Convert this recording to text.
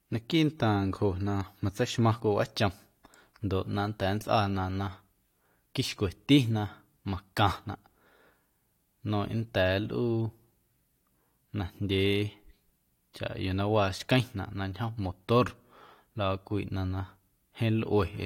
Naquiiꞌntaaⁿ ncjo na matseixmaⁿ cwii wꞌaachom ndoꞌ na nnda̱a̱ nntsꞌaanaꞌ na quixcwetina macaⁿnaꞌ nmeiⁿꞌ nnda̱a̱ nlꞌuu najndyee chaꞌ yuu na waa xqueⁿnaꞌ na ñjom motor luaaꞌ cwii ꞌnaⁿ na jeeⁿ lꞌue ee